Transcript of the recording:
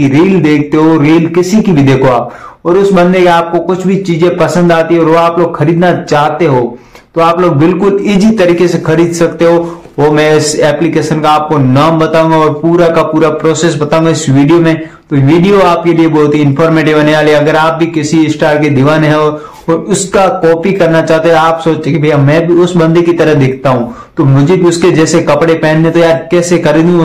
reel देखते हो reel किसी की भी देखो आप और उस बंदे के आपको कुछ भी चीज़ें पसंद आती है और वो आप लोग खरीदना चाहते हो तो आप लोग बिल्कुल इजी तरीके से खरीद सकते हो वो मैं इस एप्लीकेशन का आपको नाम बताऊंगा और पूरा का पूरा प्रोसेस बताऊंगा इस वीडियो में तो वीडियो आपके लिए बहुत ही इन्फॉर्मेटिव होने वाली है अगर आप भी किसी स्टार के दीवाने हैं और उसका कॉपी करना चाहते हैं आप सोचते कि भैया मैं भी उस बंदे की तरह दिखता हूँ तो मुझे भी उसके जैसे कपड़े पहनने तो यार कैसे खरीदूँ